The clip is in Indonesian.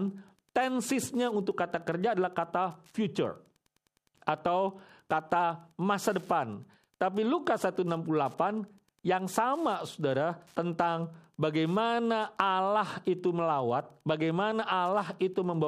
tensisnya untuk kata kerja adalah kata future atau kata masa depan. Tapi Lukas 168 yang sama Saudara tentang bagaimana Allah itu melawat, bagaimana Allah itu membawa